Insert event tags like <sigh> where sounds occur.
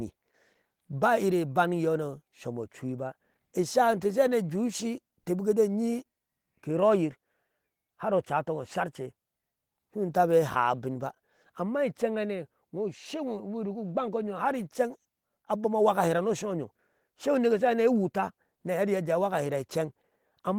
ba ire eban yono somo ochuha esha inte she iya ne je ushi inte bike jee yi ke royi har ocha otano sorce sunu tabe haa ubionba, amma inchenhane iwooh sewo <unintelligible> har unchen aboma wuka ahira no so oyoo sai nu neeke she dene wuta na heti iye aje wuka hira unchen amma